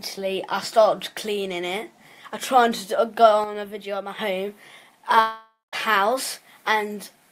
literally, I started cleaning it. I tried to go on a video at my home at house, and